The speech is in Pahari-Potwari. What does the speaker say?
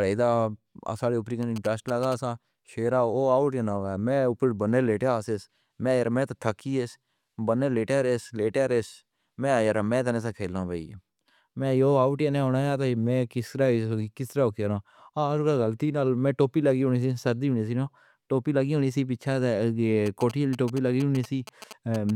آسان اوپر ڈس لگا سا۔ شیرا او آؤٹ نہ ہوا، میں اوپر بنے لیٹے میں۔ ارے میں تہ تھکی اس بنے لیٹے رہیس لے ٹیرس میں۔ یاار، میں نے کہا کہ میں یو آؤٹ ہو نا یا تائے، میں کس طرح کس طرح کھیلو غلطی نال۔ میں ٹوپی لگی ہوئی، سردی نہ ٹوپی لگی ہوئی سی۔ پیچیدہ کتھی ٹوپی لگی ہوئی سی،